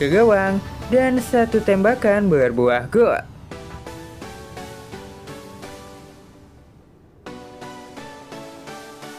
ke gawang, dan satu tembakan berbuah gol.